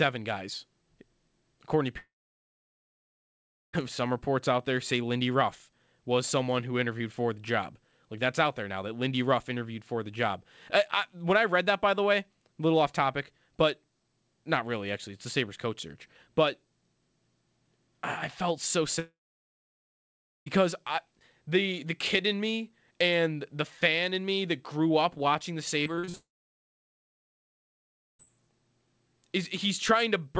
seven guys, according to Pierre so some reports out there say Lindy Ruff was someone who interviewed for the job. Like that's out there now that Lindy Ruff interviewed for the job. I, I, when I read that, by the way, a little off topic, but not really. Actually, it's the Sabres coach search, but I, I felt so sad because I, the the kid in me and the fan in me that grew up watching the Sabres is he's trying to